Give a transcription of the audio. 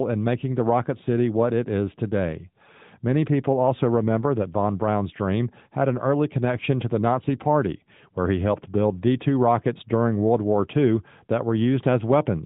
in making the rocket city what it is today. Many people also remember that von Braun's dream had an early connection to the Nazi Party, where he helped build V 2 rockets during World War II that were used as weapons